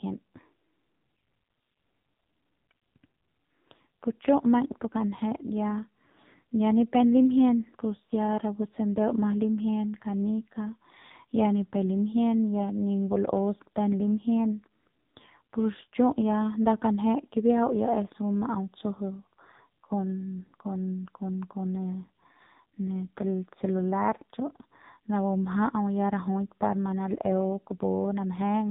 pus chu maiñ pu kanje ya ya ni pe limjien pus ya rapu se ndeu mas limjien canica ya ni pep limjien ya ni ngul'us pe limjien pus chu ya nda kanje kibiajau ya buma'au tsju kon kon kon kon ne tel celular chu napu mja'au ya rajuik par manal'eu kupu namjen.